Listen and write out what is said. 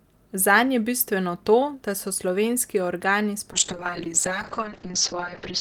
Zanj je bistveno to, da so slovenski organi spoštovali zakon in svoje